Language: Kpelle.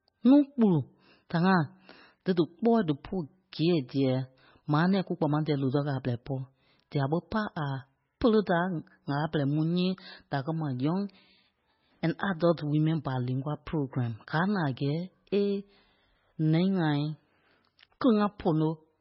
nuu kpulu da ŋáa dí dí kpɔɔi dípu gîei dîɛ, maa nɛ̃ɛi kú kpɔŋ maa tɛɛ Lutɛ ɣâla pɛrɛi pɔ, dîa ɓé pà a pêle da ŋ̀âla pɛrɛi mu nyíi dakɛ ma Young and Adult Women Biolinqua Program. Gáa na a gɛ́ɛ é nɛi ŋai kíli ŋá pono.